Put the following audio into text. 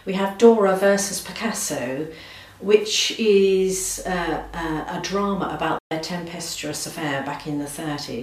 we have Dora versus Picasso, which is uh, a, uh, a drama about their tempestuous affair back in the 30s.